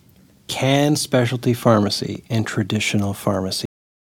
can specialty pharmacy and traditional pharmacy